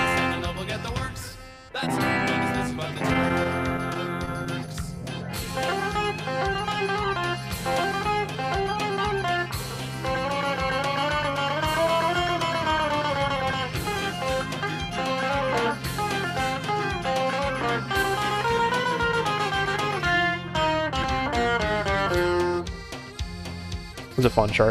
spawn chart.